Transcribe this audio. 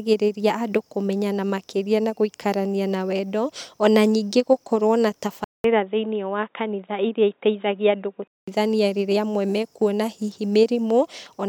mateithagĩrĩria andũ kũmenyana makĩria na gũikarania na wendo, ona ningĩ gũkorwo na tabarĩra thĩiniĩ wa kanitha iria iteithagia andũ gũteithania rĩrĩa amwe mekuona hihi mĩrimũ, ona